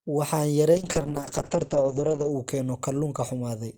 waxaan yarayn karnaa khatarta cudurada uu keeno kalluunka xumaaday.